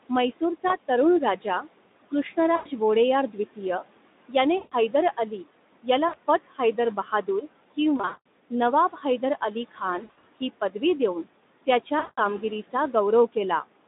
म्हैसूरचा तरुण राजा कृष्णराज वोडेयार द्वितीय याने हैदर अली याला फथ हैदर बहादुर' किंवा 'नवाब हैदर अली खान' ही पदवी देऊन त्याच्या कामगिरीचा गौरव केला.